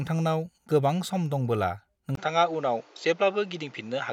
नोंथांनाव गोबां सम दंबोला नोंथाङा उनाव जेब्लाबो गिदिंफिन्नो